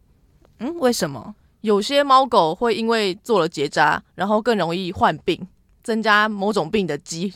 嗯，为什么？有些猫狗会因为做了结扎，然后更容易患病，增加某种病的几